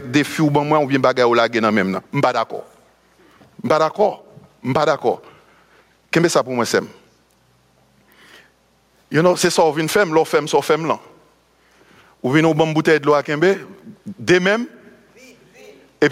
defi ou ban mwen ou bin bagay ou la genan mèm nan. Mpa dako. Mpa dako. Mpa dako. Kenbe sa pou mwen sem? You know, se sa ou vin fem, lò fem sa ou fem lan. Non. Ou vin ou ban bouteye de lò a kenbe, de mèm, epi